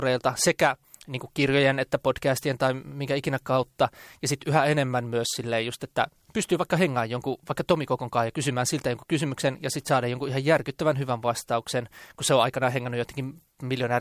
sekä niin kuin kirjojen että podcastien tai minkä ikinä kautta. Ja sitten yhä enemmän myös silleen just, että pystyy vaikka hengaan jonkun, vaikka Tomi kanssa ja kysymään siltä jonkun kysymyksen ja sitten saada jonkun ihan järkyttävän hyvän vastauksen, kun se on aikanaan hengannut jotenkin miljonäärien